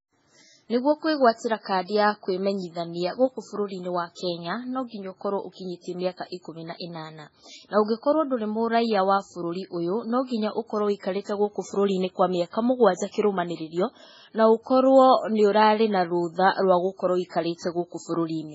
Nĩguo kwĩgwatĩra kandi ya kwĩmenyithania gũkũ bũrũri-inĩ wa Kenya, no nginya ũkorwo ũkinyĩtie mĩaka ikũmi na ĩnana. Na ũngĩkorwo ndũrĩ mũraiya wa bũrũri ũyũ, no nginya ũkorwo wĩikarĩte gũkũ bũrũri-inĩ kwa mĩaka mũgwanja kĩrũmanĩrĩrio. Na ũkorwo nĩ ũrarĩ na rũtha rwa gũkorwo wĩikarĩte gũkũ bũrũri-inĩ.